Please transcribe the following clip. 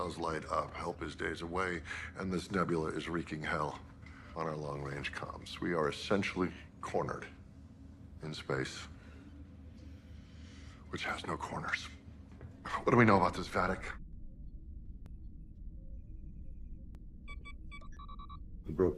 light up, help is days away, and this nebula is wreaking hell on our long range comms. We are essentially cornered in space, which has no corners. What do we know about this Vadic? broke